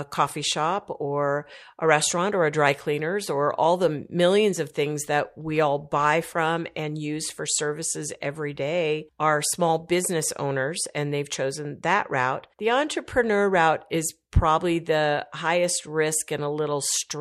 coffee shop or a restaurant or a dry cleaners or all the millions of things that we all buy from and use for services every day are small business owners and they've chosen that route. The entrepreneur route is probably the highest risk and a little